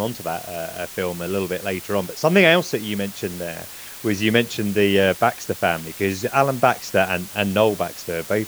on to that uh, film a little bit later on. But something else that you mentioned there was you mentioned the uh, Baxter family because Alain Baxter and, and Noel Baxter both